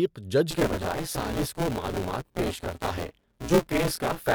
جج کے بجائے ثالث کو معلومات پیش کرتا ہے، جو کیس کا